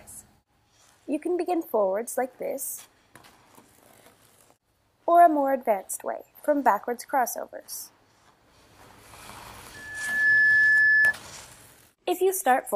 You can begin forwards like this, or a more advanced way, from backwards crossovers. If you start